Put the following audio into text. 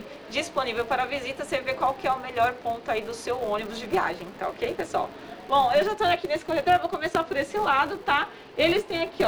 disponível para visita, você vê qual que é o melhor ponto aí do seu ônibus de viagem, tá OK, pessoal? Bom, eu já tô aqui nesse corredor, vou começar por esse lado, tá? Eles têm aqui,